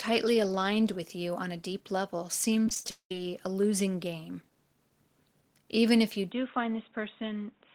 tightly aligned with you on a deep level seems to be a losing game. Even if you do find this person, so many